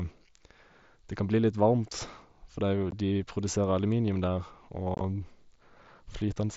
det kan bli litt varmt, for det er jo de produserer aluminium der, og flytende